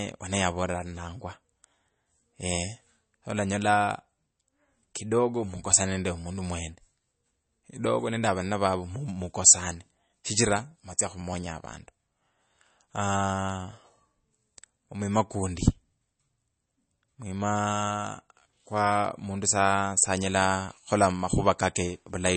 wane yavola arinangwa olanyola kidogo mukosane nende mundu mwene kidogo kidogo nende avalina vavo mu mukosane shichira mwatsya khumonya avandu aaah omwima kundi mwima kwa mundu sa sanyela khukhola makhuva kake vulayi